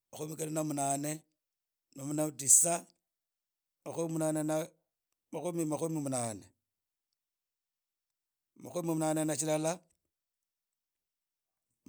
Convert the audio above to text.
na munane mm na tisa mkhomi munane na makhomi mnane makhomi munane na shillala